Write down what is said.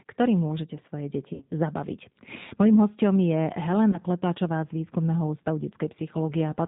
ktorý môžete svoje deti zabaviť. Mojím hostom je Helena Klepáčová z Výskumného ústavu detskej psychológie a